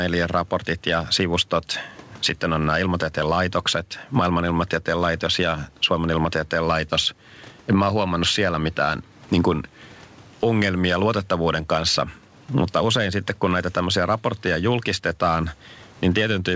raportit ja sivustot – sitten on nämä ilmatieteen laitokset, maailman ilmatieteen laitos ja Suomen ilmatieteen laitos. En mä ole huomannut siellä mitään niin kuin ongelmia luotettavuuden kanssa, mutta usein sitten kun näitä tämmöisiä raportteja julkistetaan, niin tietyn